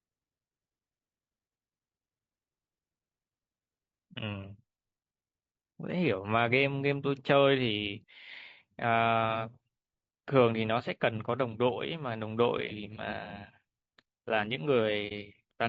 ừ. dễ hiểu mà game game tôi chơi thì à, thường thì nó sẽ cần có đồng đội ấy, mà đồng đội mà là những người